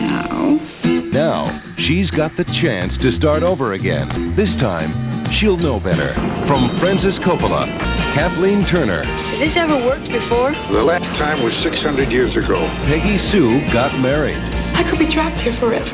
now. Now, she's got the chance to start over again. This time, she'll know better. From Francis Coppola, Kathleen Turner. Has this ever worked before? The last time was 600 years ago. Peggy Sue got married. I could be trapped here forever.